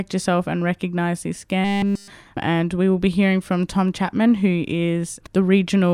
yourself and recognize these scams and we will be hearing from Tom Chapman who is the regional